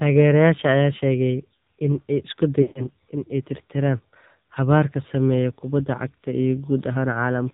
"Taageerayaasha ayaa sheegay in ay isku dayeen in ay tirtiraan habaarka saameeya kubada cagta iyo guud ahaan caalamka""